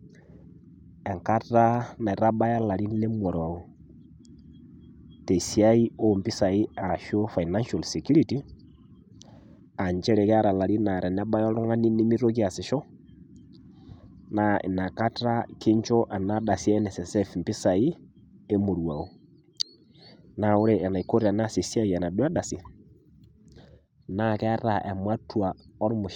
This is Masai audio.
enkata naitabaya larrin limoruau te siaai empisai arashu financial security aainchere keata larrin naa tenebaiya oltungani nemeitoki aashisho naa inakata kincho ena ardasi e NSSF mpisaii emuruau, naa ore eneiko teneas esiai enaduo ardasi naa keata ematua ormushaara